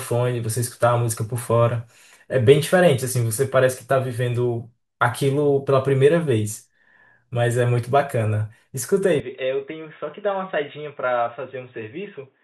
fone, você escutar a música por fora. É bem diferente, assim, você parece que está vivendo aquilo pela primeira vez. Mas é muito bacana. Escuta, Ivy, é, eu tenho só que dar uma saidinha para fazer um serviço